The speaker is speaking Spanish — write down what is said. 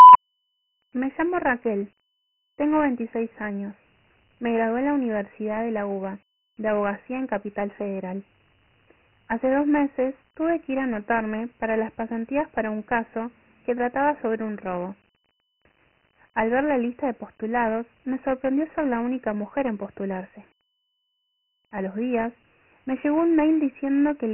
Me llamo Raquel. Tengo 26 años. Me gradué en la Universidad de la UBA, de abogacía en Capital Federal. Hace dos meses tuve que ir a anotarme para las pasantías para un caso que trataba sobre un robo. Al ver la lista de postulados, me sorprendió ser la única mujer en postularse. A los días, me llegó un mail diciendo que